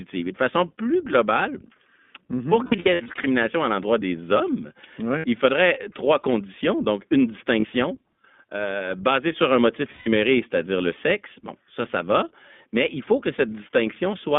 positive. Et de façon plus globale, mhm. Pour qu'il y ait discrimination à l'endroit des hommes, il faudrait trois conditions. Donc, une distinction, euh, basé sur un motif énuméré, c'est-à-dire le sexe, bon, ça, ça va, mais il faut que cette distinction soit